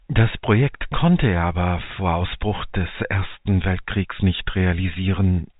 Das Projekt konnte er aber vor Ausbruch des Ersten Weltkriegs nicht realisieren.